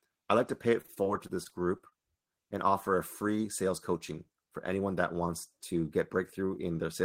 I like to pay it forward to this group and offer a free sales coaching for anyone that wants to get breakthrough in their sales